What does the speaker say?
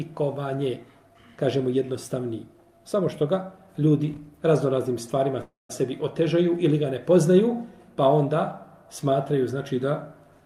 praktikovanje, kažemo jednostavniji. Samo što ga ljudi raznoraznim stvarima sebi otežaju ili ga ne poznaju, pa onda smatraju znači da